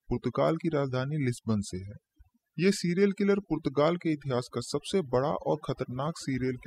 पुर्तगाल की राजधानी लिस्बन से है ये सीरियल किलर पुर्तगाल के इतिहास का सबसे बड़ा और खतरनाक सीरियल